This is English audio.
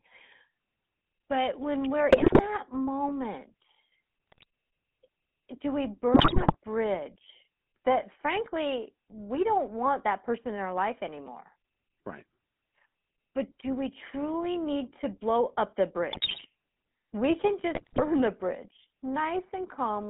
but when we're in that moment do we burn a bridge that frankly we don't want that person in our life anymore right but do we truly need to blow up the bridge we can just burn the bridge nice and calmly